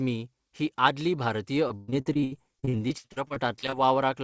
ही आदली भारतीय अभिनेत्री हिंदी चित्रपटांतल्या वावराक